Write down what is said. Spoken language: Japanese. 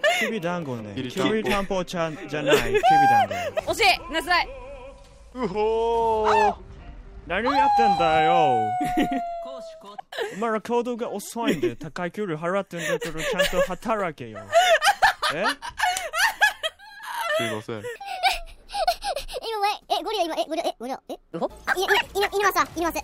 きびだんごね。きびたんぽちゃんじゃない。きびだんご。惜えなさい。うほー何やってんだよ お前ら行動が遅いんで高い給料払ってんだけどちゃんと働けよ。えすいません。今前、え、ゴリラ今、え、ゴリラ、え、ゴリラ、えうほ犬、犬、犬、犬犬犬、